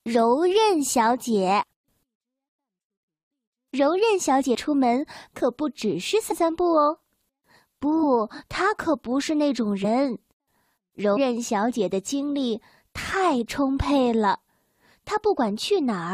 柔韧小姐》，柔韧小姐出门可不只是散散步哦。不，她可不是那种人。柔韧小姐的精力太充沛了，她不管去哪